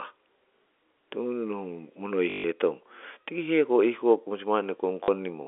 tiwongori nohungong monoihetong tiki hekoki musimannoki kinkonni